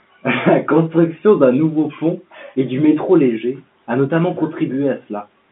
La construction d'un nouveau pont et du métro léger a notamment contribué à cela.